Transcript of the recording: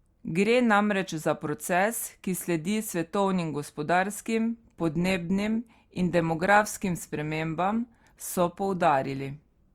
Gre namreč za proces, ki sledi svetovnim gospodarskim, podnebnim in demografskim spremembam, so poudarili.